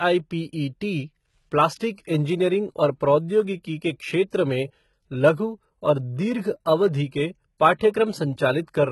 CIPET, plastic engineering और प्रौद्योगिकी के क्षेत्र में लघु और दीर्घ अवधि के पाठ्यक्रम संचालित कर